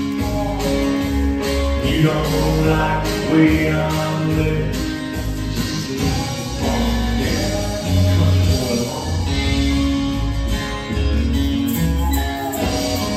You don't like the way I'm living.